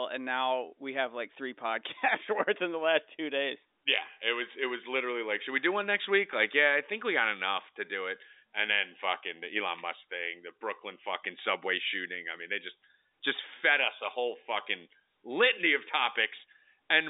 and now we have like three podcasts worth in the last two days. Yeah, it was it was literally like, should we do one next week? Like, yeah, I think we got enough to do it. And then fucking the Elon Musk thing, the Brooklyn fucking subway shooting. I mean, they just just fed us a whole fucking litany of topics, and